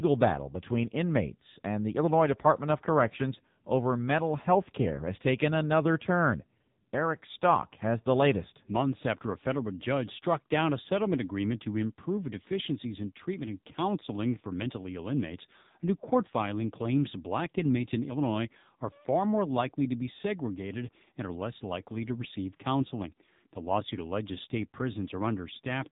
battle between inmates and the Illinois Department of Corrections over mental health care has taken another turn. Eric Stock has the latest. Months after a federal judge struck down a settlement agreement to improve deficiencies in treatment and counseling for mentally ill inmates, a new court filing claims black inmates in Illinois are far more likely to be segregated and are less likely to receive counseling. The lawsuit alleges state prisons are understaffed